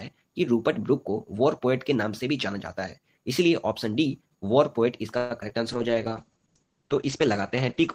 है कि Rupert Brooke को वॉर पोएट के नाम से भी जाना जाता है इसीलिए ऑप्शन डी वॉर पोएट इसका करेक्ट आंसर हो जाएगा तो इस पर लगाते हैं टिक